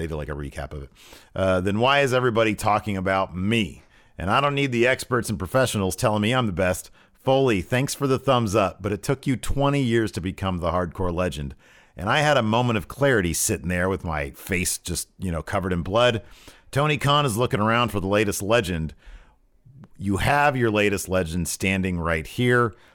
They did like a recap of it. Uh, then why is everybody talking about me? And I don't need the experts and professionals telling me I'm the best. Foley, thanks for the thumbs up, but it took you 20 years to become the hardcore legend. And I had a moment of clarity sitting there with my face just, you know, covered in blood. Tony Khan is looking around for the latest legend. You have your latest legend standing right here.